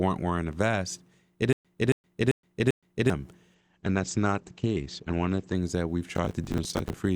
weren't wearing a vest, it didn't them. And that's not the case. And one of the things that we've tried to do in Sucker Free